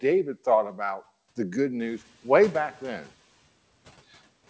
David thought about the good news way back then.